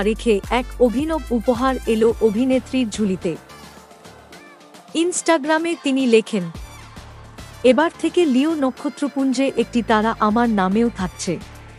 রেখে এক অভিনব উপহার এলো অভিনেত্রীর ঝুলিতে ইনস্টাগ্রামে তিনি লেখেন এবার থেকে লিও নক্ষত্রপুঞ্জে একটি তারা আমার নামেও থাকছে